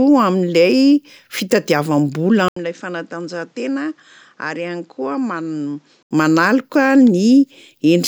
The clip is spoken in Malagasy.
am'lay fitadiavam-bola am'lay fanatanjahantena ary ihany koa man- manaloka ny